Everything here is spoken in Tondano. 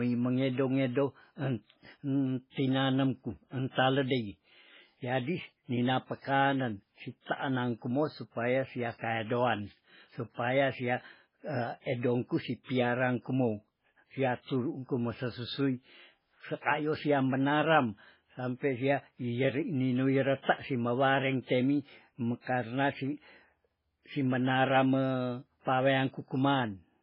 mengedo- ngedo en- ntinanemku entale dei, jadi ninapekanen sitanang kumou supaya siakaedoan- supaya sia edongku si piarang kumou siaturu ungku mesesusui sekayo sia menaram sampe sia iyerini nuireta si mewareng temi mekarnasi si merana me- pareang kukuman.